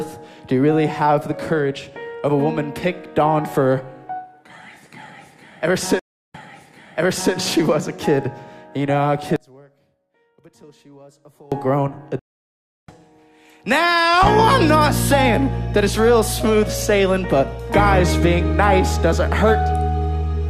do you really have the courage of a woman picked on for girth, girth, girth. ever since she was a kid? You know how kids work, up until she was a full grown Now, I'm not saying that it's real smooth sailing, but guys being nice doesn't hurt.